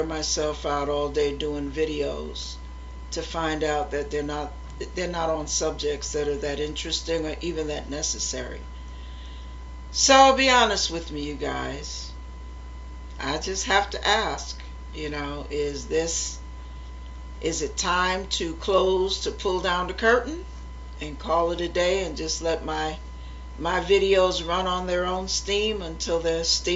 myself out all day doing videos to find out that they're not they're not on subjects that are that interesting or even that necessary. So be honest with me, you guys. I just have to ask, you know, is this is it time to close, to pull down the curtain and call it a day and just let my my videos run on their own steam until their steam